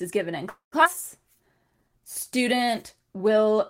is given in class, student will